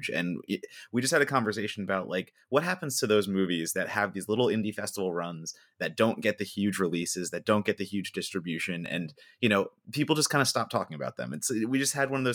And it, we just had a conversation about like what happens to those movies that have these little indie festival runs that don't get the huge releases, that don't get the huge distribution. And, you know, people just kind of stop talking about them. It's, we just had one of those